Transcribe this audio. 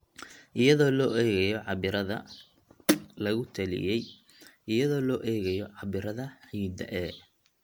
iyadoo loo eegayo cabbirada lagu taliyey iyadoo loo eegayo cabbirada ciidda ee